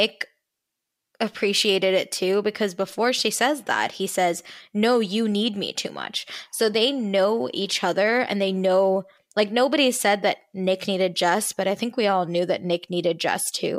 appreciated it too because before she says that, he says, No, you need me too much. So they know each other and they know, like, nobody said that Nick needed Jess, but I think we all knew that Nick needed Jess too.